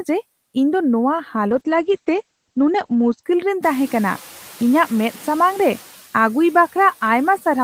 ᱡᱮ ᱤᱧ ᱫᱚ ᱱᱚᱣᱟ ᱦᱟᱞᱚᱛ ᱞᱟᱹᱜᱤᱫᱛᱮ ᱱᱩᱱᱟᱹᱜ ᱢᱩᱥᱠᱤᱞ ᱨᱮᱧ ᱛᱟᱦᱮᱠᱟᱱᱟ ᱾ ᱤᱧᱟᱜ ᱢᱮᱫ ᱥᱟᱢᱟᱝ ᱨᱮ ᱟᱹᱜᱩᱭ ᱵᱟᱠᱷᱨᱟ ᱟᱭᱢᱟ ᱥᱟᱨᱦᱟᱣ,